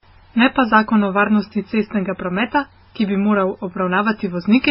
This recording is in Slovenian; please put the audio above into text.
Ne pa zakon o varnosti cestnega prometa, ki bi moral obravnavati voznike